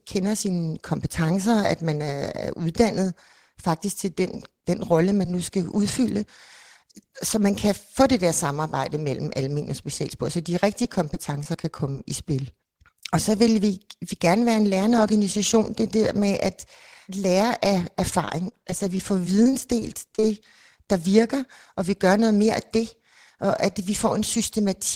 kender sine kompetencer, at man er uddannet faktisk til den, den rolle, man nu skal udfylde, så man kan få det der samarbejde mellem almen og specialspor, så de rigtige kompetencer kan komme i spil. Og så vil vi, vi gerne være en lærende organisation, det der med at lære af erfaring. Altså vi får vidensdelt det, der virker, og vi gør noget mere af det, og at vi får en systematik